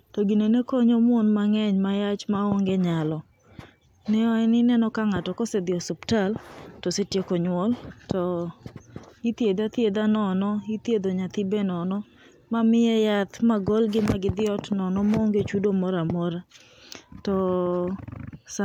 To gino ne konyo mon mang'eny mayach maonge nyalo. Ne ineno ka ng'ato osedhi e osiptal to osetieko nyuol to ithiedhe athiedha nono ithiedho nyathi be nono mamiye yath, ma golgi gidhi ot nonon maonge chudo moro amora.